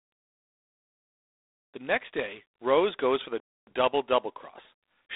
The next day, Rose goes for the double double cross.